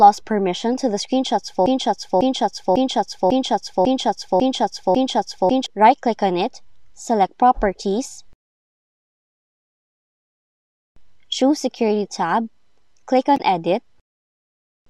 lost permission to the Screenshots folder, right-click on it, select Properties, choose Security tab, click on Edit,